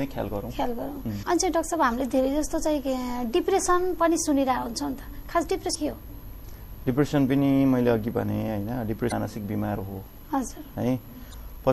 चाहिँ ख्याल गरौँ ख्याल गरौँ अनि चाहिँ डक्टर साहब हामीले धेरै जस्तो चाहिँ डिप्रेसन पनि सुनिरहेको हुन्छ नि त खास डिप्रेसन के हो डिप्रेसन पनि मैले अघि भने होइन डिप्रेसन मानसिक बिमार हो है